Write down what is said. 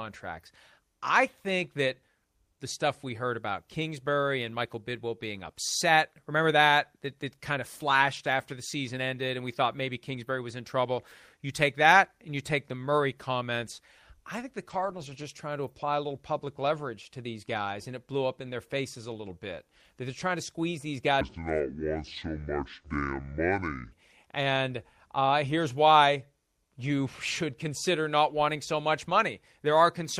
contracts. I think that the stuff we heard about Kingsbury and Michael Bidwill being upset. Remember that? That, that kind of flashed after the season ended, and we thought maybe Kingsbury was in trouble. You take that and you take the Murray comments. I think the Cardinals are just trying to apply a little public leverage to these guys, and it blew up in their faces a little bit. That they're trying to squeeze these guys to not want so much damn money. And uh, here's why you should consider not wanting so much money. There are concerns